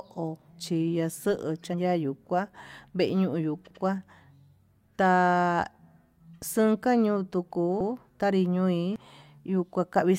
chinyaxu taya yuu kua veñuu yuu kua ta'a, xunka ñuu tuku kanri ñoí yuu kavi